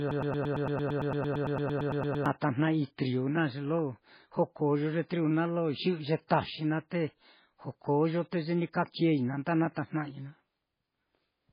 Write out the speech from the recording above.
natajna'ai trigu naá ye lo jokoyo ye trigú naá lo yi'i ye taxi naá te jokoyo naá te ye ni ka keei naá nda natajnai naá.